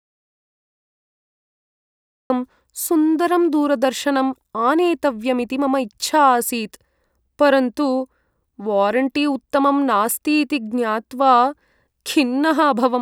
एकं सुन्दरं दूरदर्शनम् आनेतव्यमिति मम इच्छा आसीत्, परन्तु वारण्टी उत्तमं नास्ति इति ज्ञात्वा खिन्नः अभवम्।